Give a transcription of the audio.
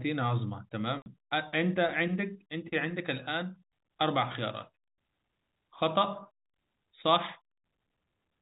عظمة تمام أ- أنت عندك أنت عندك الآن أربع خيارات خطأ صح